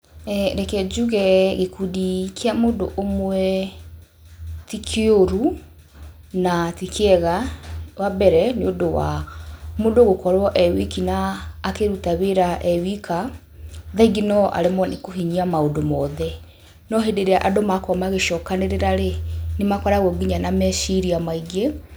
Reke njuge gĩkundi kĩa mũndũ ũmwe ti kĩũru na ti kĩega. Wa mbere nĩ ũndũ wa mũndũ gũkorwo e wiki na akĩruta wĩra e wika thaingĩ no aremwo nĩ kũhinyia maũndũ mothe. No hĩndĩ ĩrĩa andũ makorwo magĩcokanĩrĩra-rĩ, nĩ makoragwo nginya na meciira maingĩ.